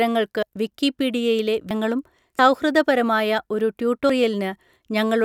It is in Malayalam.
വിക്കിപീഡിയയിലെ വിവരങ്ങളും സൗഹൃദപരമായ ഒരു ട്യൂട്ടോറിയലിന് ഞങ്ങളുടെ